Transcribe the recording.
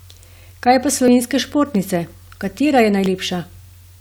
Kaj pa slovenske športnice, katera je najlepša?